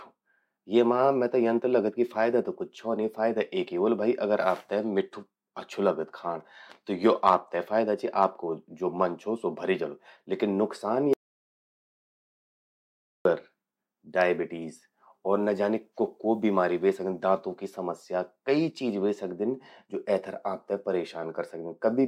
येमा मेते यन लगद कि फायदा त कुछ छो नी, फायदा त एक ही ह्वोलु कि अगर आपते मिठ्ठु अच्छू लगद खाण। त यो आपते फायदा चि आपो ज्वो मन छो स्वो भरि जलु लेकिन, नुकसान शुगर, डायबिटीज और न जाने क्वो क्वो बीमारी ह्वे सकदिन। दातों की समस्या कई चीज ह्वे सकदिन, ज्वो एथर आपते परेशान करि सकदिन। कभी